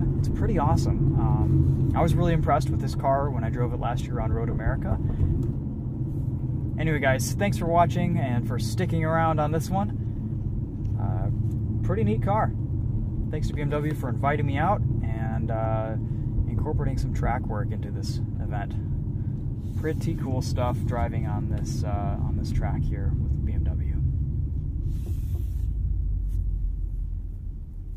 It's pretty awesome. Um, I was really impressed with this car when I drove it last year on Road America. Anyway, guys, thanks for watching and for sticking around on this one. Uh, pretty neat car. Thanks to BMW for inviting me out and uh, incorporating some track work into this event. Pretty cool stuff driving on this uh, on this track here